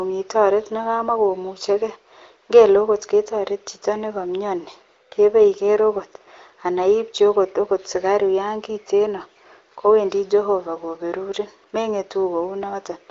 nekamakomuchegei ngele okot ketaret Chito nikamyani ibaiker oko ana iibchi okot sikaruk kiten keberurinningetu Kouniton okot